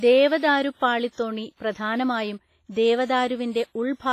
ദേവദാരുപ്പാളിത്തോണി പ്രധാനമായും ദേവദാരുവിന്‍റെ ഉള്‍ഭാഗം